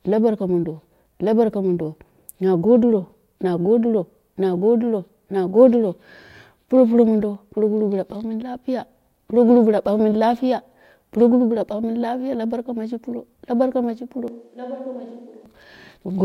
la barka mondo na godiro, na godiro, na godiro na godiro puropuro mondo, puroguru bla bak mini lapiya, puroguru bla bak mini lapiya, puroguru bla bak mini lapiya, la barka ma ji puro la barka maji puru, la barka maji puro, na